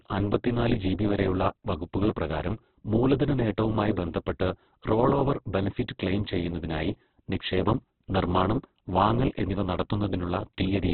അമ്പത്തിനാല് ജിബി വരെയുള്ള വകുപ്പുകൾ പ്രകാരം മൂലധന നേട്ടവുമായി ബന്ധപ്പെട്ട് റോൾ ഓവർ ബെനഫിറ്റ് ക്ലെയിം ചെയ്യുന്നതിനായി നിക്ഷേപം, നിർമ്മാണം, വാങ്ങൽ എന്നിവ നടത്തുന്നതിനുള്ള തീയതിയും